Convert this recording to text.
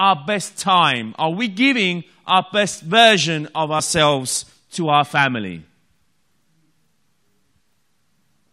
our best time? Are we giving our best version of ourselves to our family?